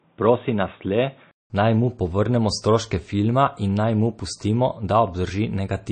Prosi nas le, naj mu povrnemo stroške filma in naj mu pustimo, da obdrži negative.